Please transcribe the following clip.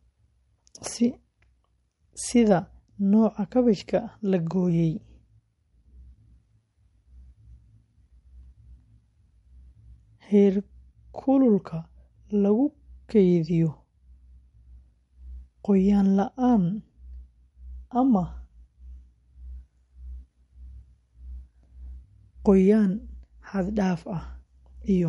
sida nooca kaabajka la gooyey, heerkulka lagu kaydiyo, qoyaan la’aan ama qoyaan xad dhaaf ah, iyo